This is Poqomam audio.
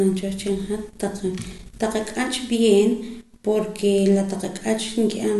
cha wehchin hat taq ak'ach bieen porke la taq ak'ach nkib'an